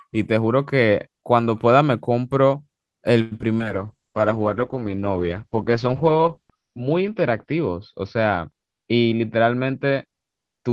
y te juro que cuando pueda me compro el primero para jugarlo con mi novia, porque son juegos muy interactivos, o sea, y literalmente